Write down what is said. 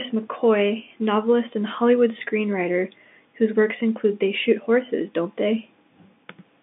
McCoy, novelist and Hollywood screenwriter whose works include They Shoot Horses, Don't They?